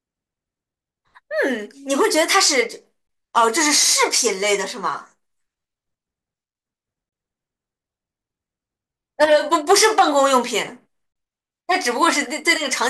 嗯，你会觉得它是，哦，这是饰品类的是吗？呃，不，不是办公用品，它只不过是在在那个场